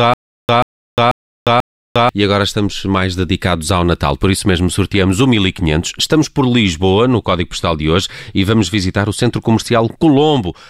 e agora estamos mais dedicados ao Natal. Por isso mesmo sorteamos o 1500. Estamos por Lisboa, no código postal de hoje, e vamos visitar o Centro Comercial Colombo,